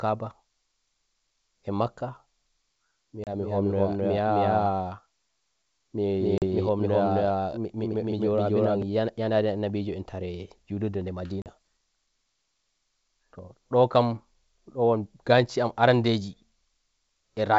ka'aba e makkami yaha mi homnoya mi yaha "me me me" juro abinan nya nyanare annabi jo entare jukurde nde madinatoh ndo kamganshi am aran ndejia